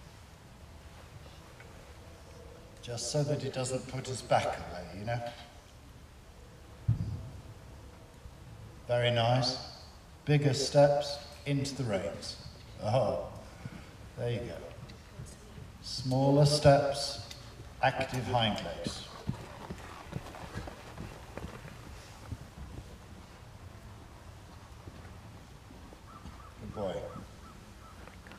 Just so that it doesn't put his back away, you know? Very nice. Bigger steps into the reins. Oh, there you go. Smaller steps active hind legs. Good boy.